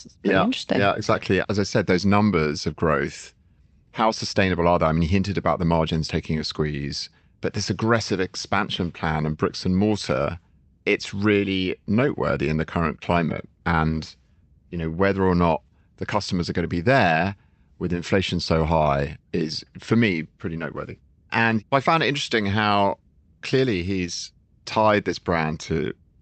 yeah. Interesting. Yeah, exactly. As I said, those numbers of growth, how sustainable are they? I mean, he hinted about the margins taking a squeeze, but this aggressive expansion plan and bricks and mortar, it's really noteworthy in the current climate. And you know whether or not the customers are going to be there with inflation so high is, for me, pretty noteworthy. And I found it interesting how clearly he's tied this brand to